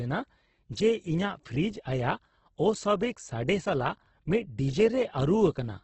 ᱡᱮ ᱤᱧᱟᱹᱜ ᱯᱷᱨᱤᱡ ᱟᱭᱟᱜ ᱚᱥᱹᱟᱵᱤᱠ ᱥᱟᱵᱮ ᱥᱟᱞᱟᱜ ᱢᱤᱫ ᱰᱤᱡᱮ ᱨᱮᱭ ᱟᱹᱨᱩ ᱟᱠᱟᱱᱟ ᱾